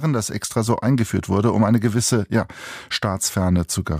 das extra so eingeführt wurde, um eine gewisse ja, Staatsferne zu